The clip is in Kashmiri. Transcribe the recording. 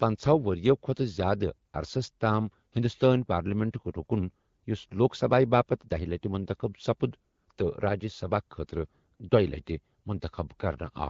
پنٛژہو ؤرِیو کھۄتہٕ زیادٕ عرسس تام ہِنٛدُستٲنۍ پالیٚمٮ۪نٛٹُک رُکُن، یُس لوک سبھایہ باپت دَہہِ لٹہِ مٗنتخب سپٗد تہٕ راجیہ سبھایہ خٲطرٕ دۄیہِ لتہِ مُنتٔخٕب کرنہٕ آو۔